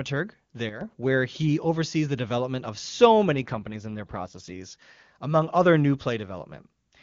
dramaturg there, where he oversees the development of so many companies and their processes, among other new play development.